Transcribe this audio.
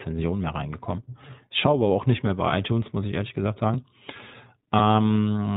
Rezension mehr reingekommen. Ich schaue aber auch nicht mehr bei iTunes, muss ich ehrlich gesagt sagen. Ähm,